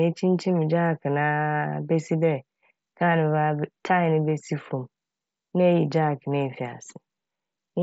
ekyimkyiim "jack" naa a besi dɛ kar no bɛba- "tyre" no besi famu na eyi "jack" no efi ase, iyi